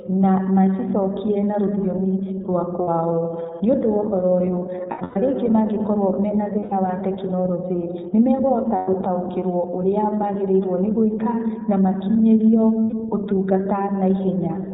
na macicokie na rũthiomi rwa kwao. Nĩũndũ wa ũhoro ũyũ, andũ arĩa aingĩ mangĩkorwo mena thĩna wa tekinoronjĩ, nĩmegũhota gũtaũkĩrwo ũrĩa maagĩrĩirwo nĩ gwĩka, makinyĩrio ũtungata naihenya.